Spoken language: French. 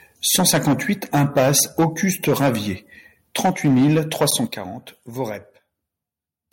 cent cinquante-huit impasse Auguste Ravier, trente-huit mille trois cent quarante Voreppe